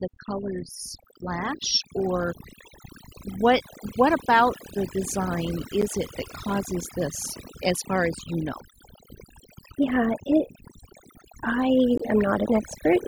the colors flash or what what about the design is it that causes this as far as you know? Yeah, it I am not an expert.